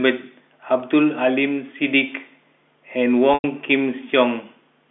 Abdul Aleem Siddique and Wong Kin Jong